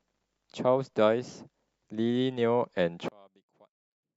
Charles Dyce Lily Neo and Chua Beng Huat